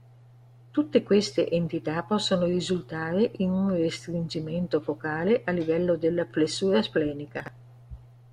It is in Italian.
Tutte queste entità possono risultare in un restringimento focale a livello della flessura splenica.